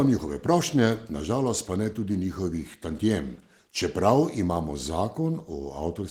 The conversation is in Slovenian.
njihove prošnje, na žalost pa ne tudi njihovih tantiem, čeprav imamo zakon o avtorskih